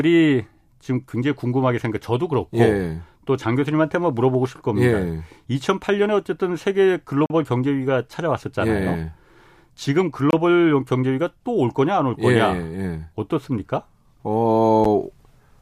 분들이 지금 굉장히 궁금하게 생각. 저도 그렇고 예. 또장 교수님한테 한번 물어보고 싶을 겁니다. 예. 2008년에 어쨌든 세계 글로벌 경제위가 찾아왔었잖아요. 예. 지금 글로벌 경제위가또 올 거냐 안올 예, 거냐 예, 예. 어떻습니까? 어.